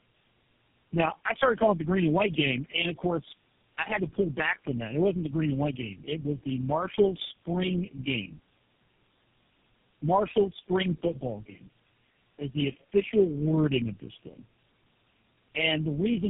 now, I started calling it the green and white game, and of course, I had to pull back from that. It wasn't the green and white game, it was the Marshall Spring game. Marshall Spring football game is the official wording of this thing. And the reason